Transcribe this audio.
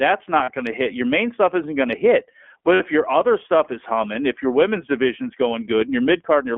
That's not going to hit. Your main stuff isn't going to hit. But if your other stuff is humming, if your women's division's going good, and your mid card and your